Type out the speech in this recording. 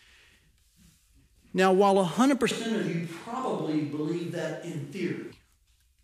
Now, while 100% of you probably believe that in theory,